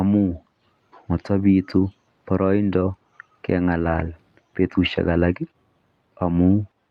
amuun motobitu boroindo kengalal betushek alak iih amuun